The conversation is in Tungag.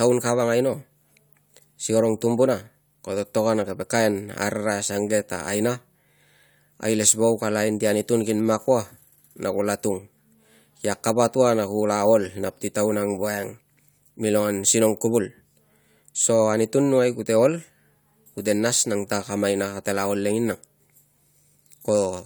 kavang aino si karung tumbuna koto toron a keve kaen arangai asage ta aina a iles vuak a laen si antun ki akavat ua na ku la ol nap si taun ang milong ia sinong kuvul so anutun kutela ol kute nas nang ta kam aina nang kate la ol ko